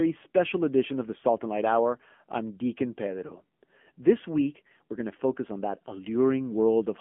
special edition of the Salt and Light Hour. I'm Deacon Pedro. This week, we're going to focus on that alluring world of